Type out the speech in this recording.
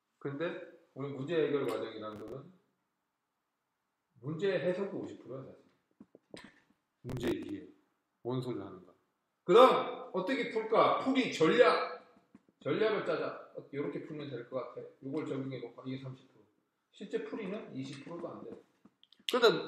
그런데 우리 문제 해결 과정이라는 거는 문제 해석도 50%야 사실. 문제 이해. 뭔 소리를 하는가. 그 다음 어떻게 풀까? 풀이 전략. 전략을 짜자. 이렇게 풀면 될 것 같아. 이걸 적용해볼까? 이게 30%. 실제 풀이는 20%도 안 돼. 그러니까